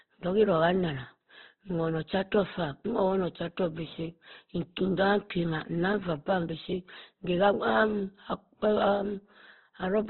ntogha iroha nnona nwon ochatok ffam nwowon ochatok bishit ntogha nkemah nnang vaa pam bishit nkhe haa rubber